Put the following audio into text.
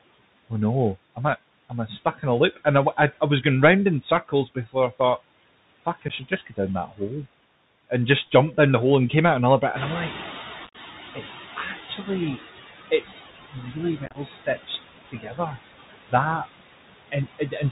oh no, am I am I stuck in a loop? And I, I, I, was going round in circles before I thought, fuck, I should just go down that hole, and just jump down the hole and came out another bit, and I'm like, it's actually it's really well stitched together. That and, and in